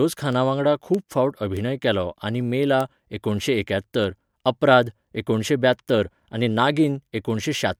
फिरोजखाना वांगडा खूब फावट अभिनय केलो आनी मेला, एकुणशे एक्यात्तर, अपराध, एकुणसे ब्यात्तर आनी नागीन एकुणशे